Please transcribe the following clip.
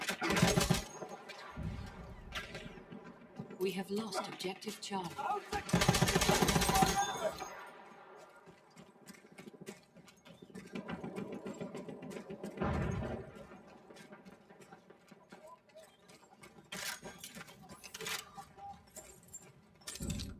We have lost objective Charlie.